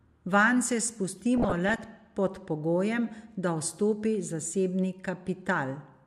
Vanj se spustimo le pod pogojem, da vstopi zasebni kapital.